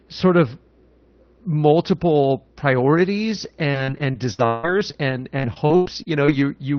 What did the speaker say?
sort of multiple priorities and and desires and and hopes you know you you